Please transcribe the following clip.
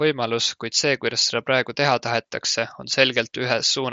võimalus, kuid see, kuidas seda praegu teha tahetakse, on selgelt ühes suunas